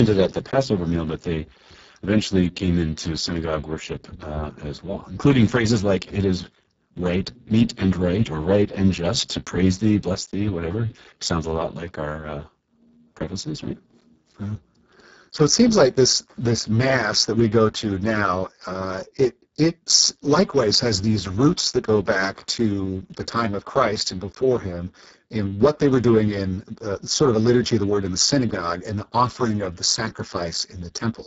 chanted at the Passover meal, but they eventually came into synagogue worship uh, as well, including phrases like "It is right, meet and right, or right and just to praise thee, bless thee, whatever. It sounds a lot like our uh, prefaces, right? Yeah. So it seems like this this mass that we go to now, uh, it it likewise has these roots that go back to the time of Christ and before him, and what they were doing in the, uh, sort of a liturgy of the word in the synagogue and the offering of the sacrifice in the temple.